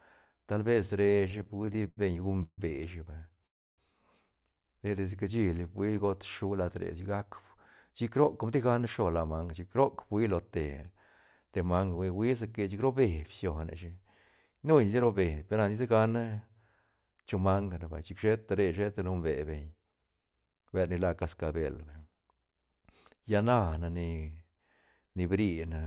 tal ves reshi pe hui ti beñ gunbeshi vay re desde cashi fuia got shua lad re sigac chic roc com ti gana shilo la manga chic roc fuia lo te- te manga hui- huia se que chic rube bsioneshi nui li ru be pe na nisa gana chu manga ne vay chic sheta re sheta numbe beñ bël ni la cascabel lla na ne ni ni brine